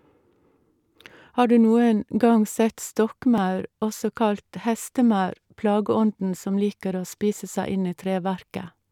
Har du noen gang sett stokkmaur, også kalt hestemaur, plageånden som liker å spise seg inn i treverket?